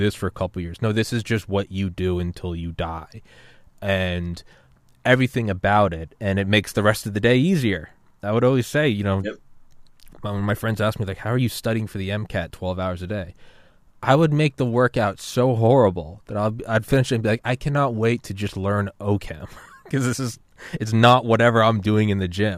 this for a couple years. No, this is just what you do until you die, and everything about it, and it makes the rest of the day easier. I would always say, you know, yep. when my friends ask me like, "How are you studying for the MCAT twelve hours a day?" I would make the workout so horrible that i I'd finish and be like, "I cannot wait to just learn OChem." because this is it's not whatever I'm doing in the gym.